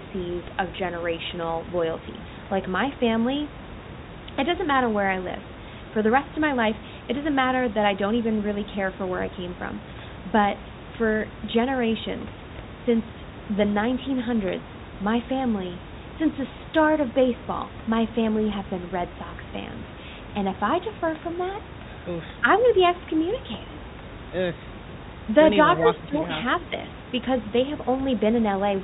legacies of generational loyalty. Like my family, it doesn't matter where I live. For the rest of my life, it doesn't matter that I don't even really care for where I came from. But for generations, since the 1900s, my family, since the start of baseball, my family have been Red Sox fans. And if I defer from that, Oof. I'm going to be excommunicated. Oof the Dodgers don't have this because they have only been in LA